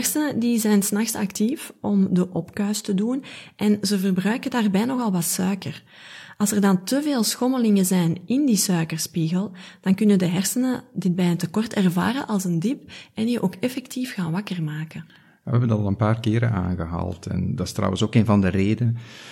hersenen die zijn s'nachts actief om de opkuis te doen en ze verbruiken daarbij nogal wat suiker. Als er dan te veel schommelingen zijn in die suikerspiegel, dan kunnen de hersenen dit bij een tekort ervaren als een diep en je ook effectief gaan wakker maken. We hebben dat al een paar keren aangehaald. En dat is trouwens ook een van de redenen